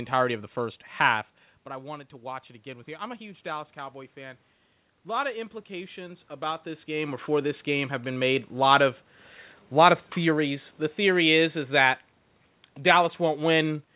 entirety of the first half, but I wanted to watch it again with you. I'm a huge Dallas Cowboy fan. A lot of implications about this game or for this game have been made. A lot of a lot of theories. The theory is is that Dallas won't win